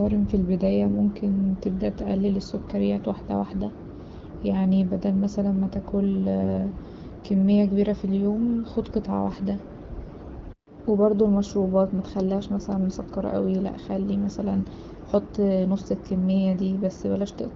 صارم في البداية ممكن تبدأ تقلل السكريات واحدة واحدة يعني بدل مثلا ما تاكل كمية كبيرة في اليوم خد قطعة واحدة و بردو المشروبات متخليهاش مثلا مسكره اوي لا خلي مثلا حط نص الكمية دي بس بلاش تقطع